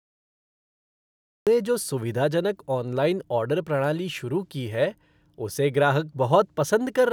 हमने जो सुविधाजनक ऑनलाइन ऑर्डर प्रणाली शुरू की है, उसे ग्राहक बहुत पसंद कर